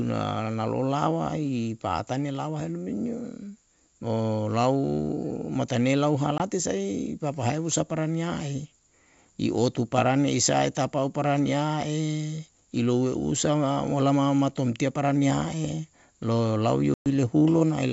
yuna nalo'o lawa i pa'atane lawa helu menio, mo lau matane lau halate sai papa heu sa parang nia'e i otu parang ne isae tapau parang ni'a'e i loue usa ma molama ma tumtia parang ni ae lo lau yolile hulo na